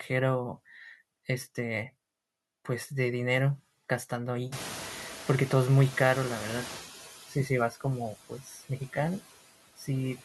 extranjero, este, pues de dinero gastando ahí. porque todo es muy caro, la verdad. si si vas como pues mexicano, sí,